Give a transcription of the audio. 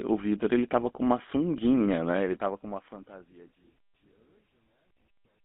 o Vitor, ele tava com uma sunguinha, né? Ele tava com uma fantasia de, de anjo, né? E só de